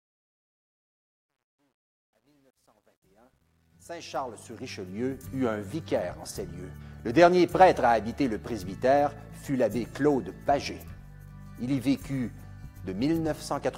savoir que de 1812 à 1921, Saint-Charles-sur-Richelieu eut un vicaire en ces lieux. Le dernier prêtre à habiter le presbytère fut l'abbé Claude Paget. Il y vécut de 1988